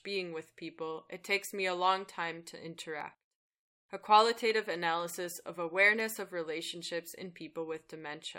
being with people, it takes me a long time to interact. A qualitative analysis of awareness of relationships in people with dementia.